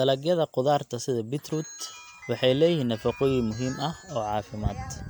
Dalagyada khudaarta sida beetroot waxay leeyihiin nafaqooyin muhiim ah oo caafimaad.